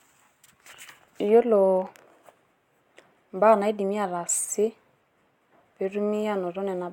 yiolo mbaa naidimi ataas petumi anoto nena